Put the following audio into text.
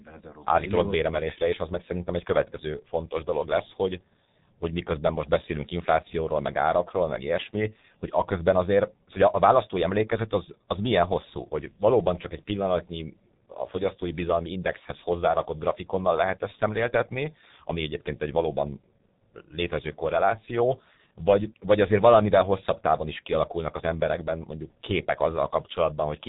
az Európai Állítólag béremelésre, és az meg szerintem egy következő fontos dolog lesz, hogy hogy miközben most beszélünk inflációról, meg árakról, meg ilyesmi, hogy aközben azért, szóval a választói emlékezet az, az milyen hosszú, hogy valóban csak egy pillanatnyi a fogyasztói bizalmi indexhez hozzárakott grafikonnal lehet ezt szemléltetni, ami egyébként egy valóban létező korreláció, vagy, vagy azért valamivel hosszabb távon is kialakulnak az emberekben mondjuk képek azzal kapcsolatban, hogy